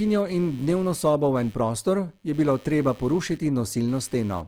kuhinjo in dnevno sobo v en prostor, je bilo treba porušiti nosilno steno.